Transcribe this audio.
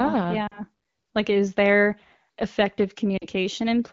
Yeah. Yeah. Like is there effective communication in